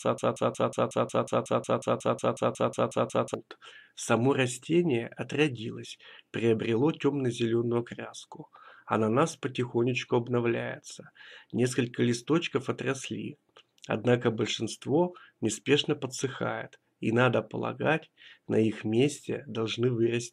посадки Голд. Само растение отродилось, приобрело темно-зеленую окраску. Ананас потихонечку обновляется. Несколько листочков отросли. Однако большинство неспешно подсыхает, и надо полагать, на их месте должны вырасти